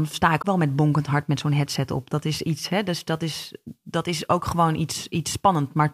sta ik wel met bonkend hart met zo'n headset op. Dat is iets, hè? Dus dat is, dat is ook gewoon iets, iets spannend. Maar